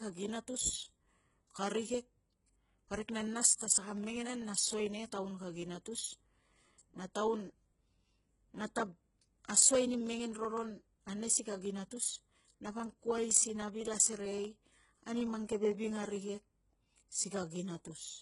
kag inatus ka rikek, parak na nas ta saka mengen an na asuai ni taun kag inatus, na taun no tav asuai ni mengen roron ane si kag inatus nap angkuai si naka vila asereai ni mang keve vinga rikek si kag inatus.